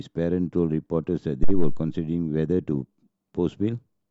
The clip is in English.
parent told reporters that they were considering whether to post bill